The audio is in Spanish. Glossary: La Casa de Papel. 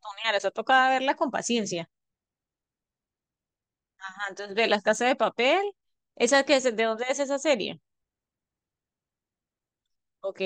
maratonear, esa toca verla con paciencia. Ajá, entonces ve Las Casas de Papel. ¿Esa que es? ¿De dónde es esa serie? Ok,